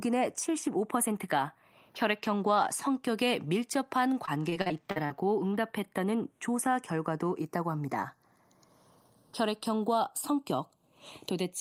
75%가 혈액형과 성격에 밀접한 관계가 있다라고 응답했다는 조사 결과도 있다고 합니다. 혈액형과 성격, 도대체